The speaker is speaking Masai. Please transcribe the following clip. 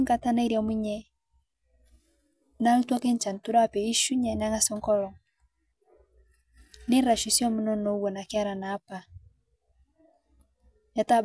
ng'ataa nairemunye nalotuu ake echaan itodua pee ishunye neng'asi ake nkolong. Neireshu soum enono ewuen ake era nepaa petaa